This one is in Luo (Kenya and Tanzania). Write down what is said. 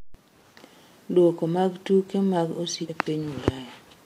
Duoko mag tuke mag osiep e piny Ulaya